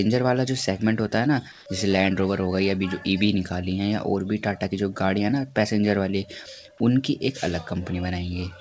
passenger वाला जो segment होता है ना जैसे लैंड रोवर हो गई अभी जो ईवी निकाली हैं या और भी टाटा की जो गाड़ियाँ ना पैसेंजर वाली उनकी एक अलग कंपनी बनाएंगे